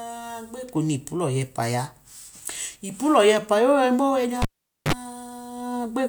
gbeko nipu loya ẹpa ya, ipu loya ẹpa oyoyi mowe nya a-a-a-a gbeko